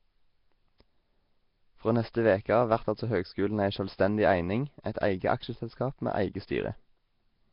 Frå neste veke av vert altså høgskulen ei sjølvstendig eining, eit eige aksjeselskap med eige styre.